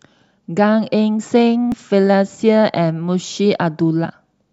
Gan Eng Seng Finlayson and Munshi Abdullah